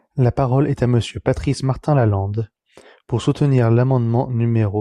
La parole est à Monsieur Patrice Martin-Lalande, pour soutenir l’amendement numéro